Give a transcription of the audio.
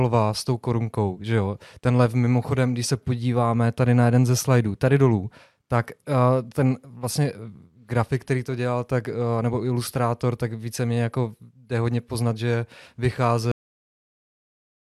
lva s tou korunkou, že jo. Ten lev mimochodem, když se podíváme tady na jeden ze slajdů, tady dolů, tak uh, ten vlastně eh, grafik, který to dělal, tak, uh, nebo ilustrátor, tak více mě jako jde hodně poznat, že vycházel to